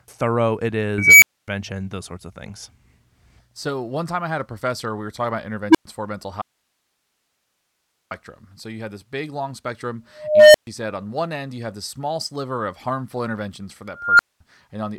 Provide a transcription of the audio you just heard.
thorough it is intervention, those sorts of things. So one time I had a professor, we were talking about interventions for mental health, spectrum. So you had this big long spectrum, she said on one end you have this small sliver of harmful interventions for that and on the